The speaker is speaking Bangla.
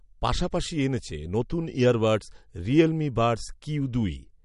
পাশাপাশি এনেছে নতুন ইয়ারবাডস 'রিয়েলমি বাডস কিউ দুই'